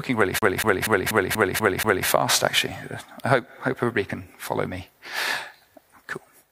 talking really fast, actually. I hope, hope everybody can follow me. Cool.